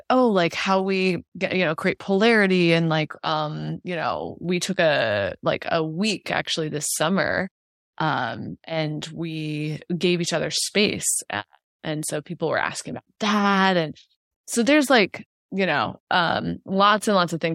oh, like how we get, you know create polarity and like um, you know we took a like a week actually this summer, um, and we gave each other space, and so people were asking about that, and so there's like you know um, lots and lots of things